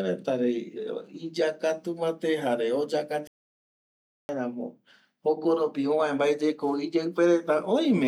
reta iyakatu mbate jare oyakate jaeramo ko jokoropi ovae mbae yeko iyeipe reta oime